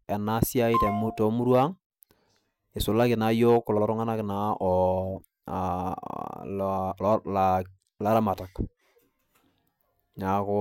ena siai tomurua ang ,isulaki naa yiok kulo tunganak aa laa laaramatak . niaku